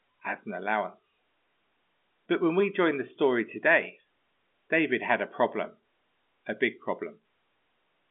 as an allowance. But when we join the story today, David had a problem, a big problem.